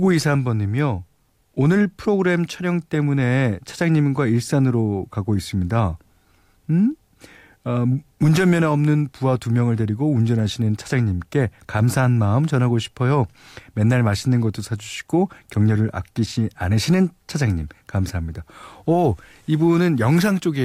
9 2 3번님요 오늘 프로그램 촬영 때문에 차장님과 일산으로 가고 있습니다. 음? 어, 운전면허 없는 부하 두 명을 데리고 운전하시는 차장님께 감사한 마음 전하고 싶어요. 맨날 맛있는 것도 사주시고 격려를 아끼지 않으시는 차장님 감사합니다. 오 이분은 영상 쪽에